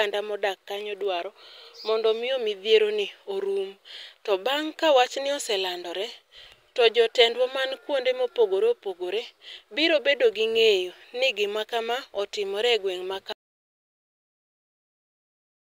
ma odak kanyo dwaro mondo mi midhiero ni orum. To bang' ka wach ni oselandore to jotendwa man kuonde ma opogore opogore biro bedo gi ng'eyo ni gi ma ka ma otimore e gweng' ma ka